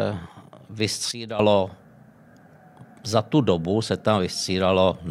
uh, vystřídalo za tu dobu se tam vystřídalo,